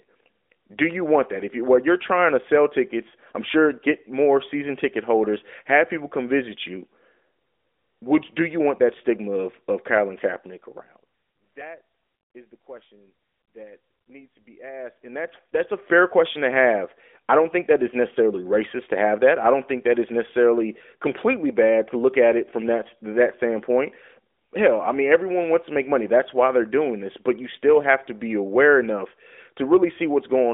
do you want that? If you well you're trying to sell tickets, I'm sure get more season ticket holders, have people come visit you. Would do you want that stigma of of Colin Kaepernick around? That is the question that needs to be asked and that's that's a fair question to have i don't think that is necessarily racist to have that i don't think that is necessarily completely bad to look at it from that that standpoint hell i mean everyone wants to make money that's why they're doing this but you still have to be aware enough to really see what's going